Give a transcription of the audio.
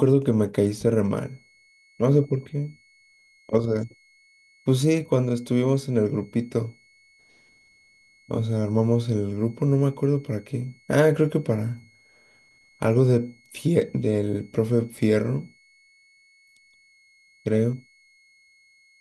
acuerdo que me caíste re mal, no sé por qué, o sea, pues sí, cuando estuvimos en el grupito, o sea, armamos el grupo, no me acuerdo para qué, ah, creo que para algo de fie- del profe Fierro, creo,